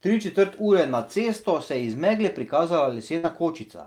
Tri četrt ure nad cesto se je iz megle prikazala lesena kočica.